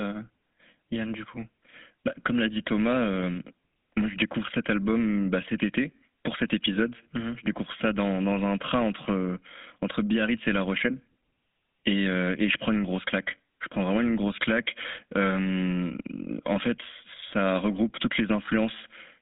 Yann du coup bah, comme l'a dit Thomas moi je découvre cet album bah, cet été pour cet épisode mhm. je découvre ça dans, un train entre entre Biarritz et La Rochelle et je prends une grosse claque je prends vraiment une grosse claque. Euh, en fait, ça regroupe toutes les influences